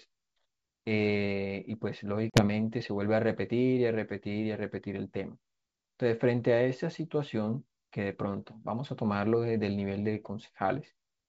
eh, y pues lógicamente se vuelve a repetir y a repetir y a repetir el tema. Entonces, frente a esa situación, que de pronto, vamos a tomarlo desde el nivel de concejales,